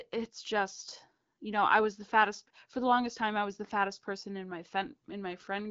it's just, you know, I was the fattest for the longest time I was the fattest person in my fen- in my friend